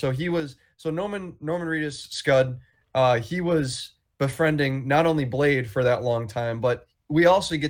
So he was. So Norman Norman Reedus Scud. Uh, he was befriending not only Blade for that long time, but we also get